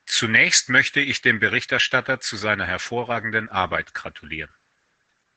Zunächst möchte ich dem Berichterstatter zu seiner hervorragenden Arbeit gratulieren.